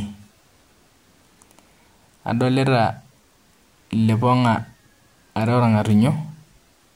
adolita ilipong'a uni oo lng'atunyo